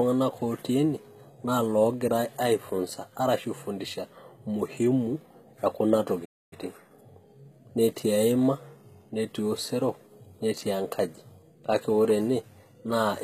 iltung'anak otii ene, la logirai aifunza arashu aifundisha muhimu ekuna tokiting'. Netii eima, netii duo osero, netii enkaji. Kake ore ene naa